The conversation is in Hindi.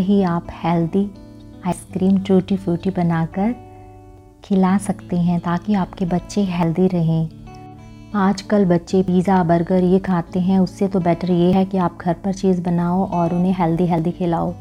ही आप हेल्दी आइसक्रीम टूटी फ्रूटी बनाकर खिला सकते हैं ताकि आपके बच्चे हेल्दी रहें आजकल बच्चे पिज़्ज़ा बर्गर ये खाते हैं उससे तो बेटर ये है कि आप घर पर चीज़ बनाओ और उन्हें हेल्दी हेल्दी खिलाओ